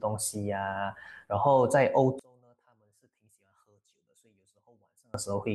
东西呀、然后在欧洲呢，他们是挺喜欢喝酒的，所以有时候晚上的时候会